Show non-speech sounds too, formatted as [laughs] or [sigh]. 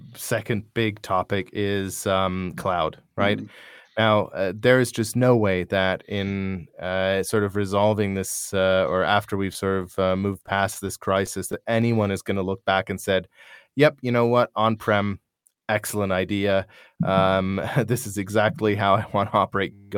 second big topic is um, mm-hmm. cloud, right? Mm-hmm. Now, uh, there is just no way that in uh, sort of resolving this, uh, or after we've sort of uh, moved past this crisis, that anyone is going to look back and said, "Yep, you know what? On-prem, excellent idea. Mm-hmm. Um, [laughs] this is exactly how I want to operate